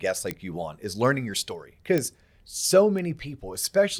guest like you on is learning your story because so many people, especially